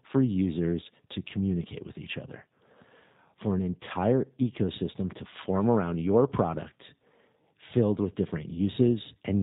for users to communicate with each other, for an entire ecosystem to form around your product filled with different uses and